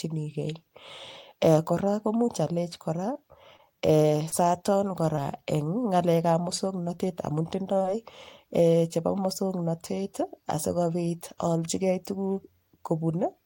chamokchinigei kora komuch alech kora saton kora eng' ng'alekab mosong'natet amun tindoi chebo mosong'natet asikobit aolchigei tuguk kobun